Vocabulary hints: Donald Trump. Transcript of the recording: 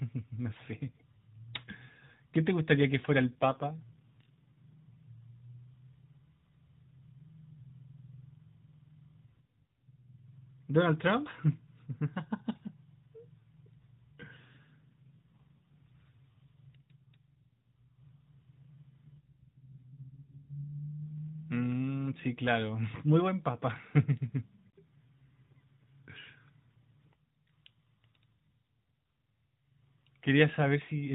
no sé. ¿Qué te gustaría que fuera el papa? ¿Donald Trump? Mm, sí, claro, muy buen papa. Quería saber si